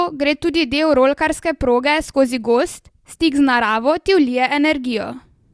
gre tudi del rolkarske proge skozi gozd, stik z naravo ti vlije energijo.